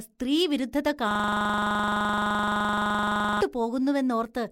സ്ത്രീവിരുദ്ധത പോകുന്നുവെന്നോര്‍ത്ത്